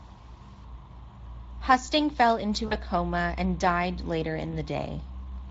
Husting fell into coma and died later in the day.